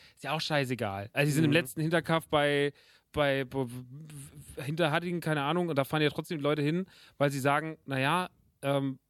ist ja auch scheißegal. Also die sind mhm. im letzten Hinterkauf bei, bei, bei Hinterhardingen, keine Ahnung, und da fahren ja trotzdem die Leute hin, weil sie sagen, naja, ähm,